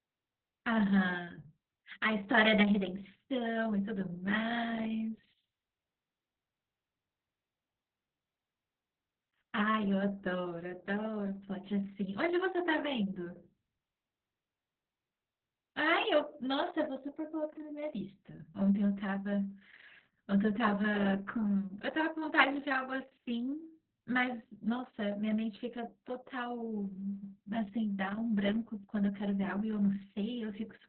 Aham. A história da redenção e tudo mais. Ai, eu adoro, adoro plot assim. Onde você tá vendo? Ai, eu, nossa, eu vou super colocar na minha lista. Ontem eu tava, Ontem eu tava com. Eu tava com vontade de ver algo assim, mas, nossa, minha mente fica total. Assim, dá um branco quando eu quero ver algo e eu não sei, eu fico